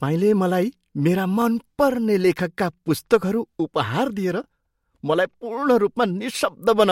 तपाईँले मलाई मेरा मनपर्ने लेखकका पुस्तकहरू उपहार दिएर मलाई पूर्ण रूपमा निशब्द